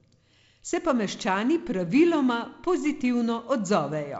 Se pa meščani praviloma pozitivno odzovejo.